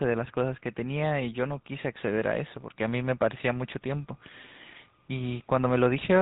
de las cosas que tenía y yo no quise acceder a eso porque a mí me parecía mucho tiempo. Y cuando me lo dije,